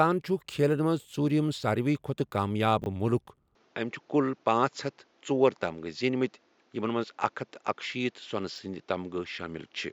چُھ کھیلن منٛز ژوٗریُم سارِوٕیہ کھۄتہٕ کامیاب مُلٕک، أمہِ چھِ کُل پانژھ ہتھَ تہٕ ژور تمغہٕ زیٖنمٕتۍ ، یِمن منٛز اکھ ہتَھَ تہٕ اکشیٖتھ سۄنہٕ سندۍ تمغہٕ شٲمِل چھِ